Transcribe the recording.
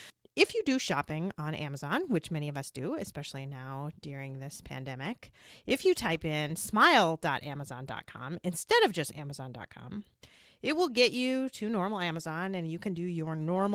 if you do shopping on Amazon, which many of us do, especially now during this pandemic, if you type in smile.amazon.com instead of just amazon.com, it will get you to normal Amazon and you can do your normal